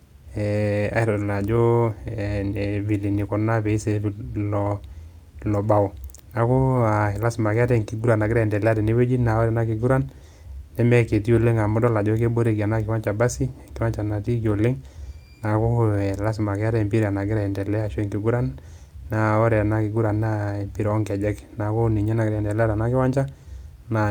ee aitodol ajo ee vile nikuna piisave ilo ilo bao. Neeku aa lazima ake eeta enkiguran nagira aiendelea tene wueji naa ore ena kiguran nemekiti oleng' amu idol ajo keboreki ena kiwancha basi enkiwancha natiiki oleng', neeku ee lazima ake eetai empira nagira aiendelea ashu enkiguran naa ore ena kiguran naa empira oo nkejek. Neeku ninye nagira aiendelea tena kiwanja naa